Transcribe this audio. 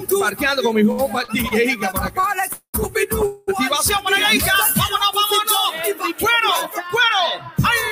Parqueando con mi compas DJ Ica para acá. Activación para Ica. Vámonos, vámonos. Cuero, cuero.